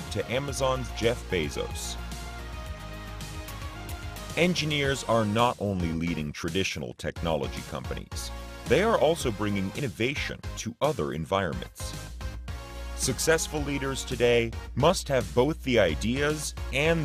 to Amazon's Jeff Bezos. Engineers are not only leading traditional technology companies, they are also bringing innovation to other environments. Successful leaders today must have both the ideas and